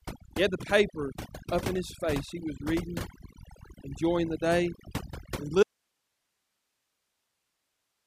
He had the paper up in his face. He was reading, enjoying the day. His little